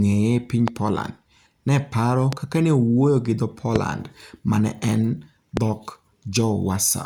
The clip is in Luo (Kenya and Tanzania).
ong'eye e piny Poland, ne paro kaka ne owuoyo gi dho Poland ma ne en "dhok Jo-Warsaw".